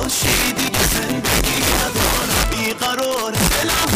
نباشی دیگه زندگی ندارم بیقرار دلم